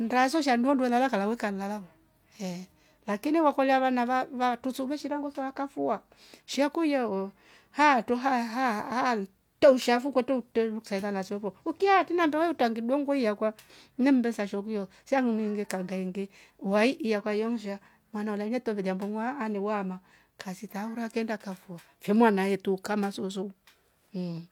ngazo shandua nduenalakana kalaboka nnala ehh. lakini wakolia wana va- vatusomeshira ngoso wakafua shaku iyoo ahh tuu ahh haali dooshia vuu kweto huteruksa zaila lasovo ukia tena ndo wei utangi dongwe iakwa, mmedoza shokio sangu mwenge kangainge mwai ia kwa yomsha mwana waliuweite vejangu mwaa ahh mewama kasi taura kenda kafua. Hemwa naetu kama suzu mhh